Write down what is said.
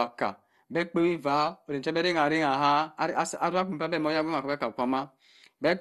aka beh kpewi eva eden cha beh rengha rengha ha aruk akpen bah beh mma oyagbin nwa abeh hah akwa mma